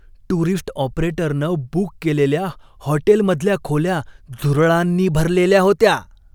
Tourist ऑपरेटरनं book केलेल्या हॉटेलमधल्या खोल्या झुरळांनी भरलेल्या होत्या.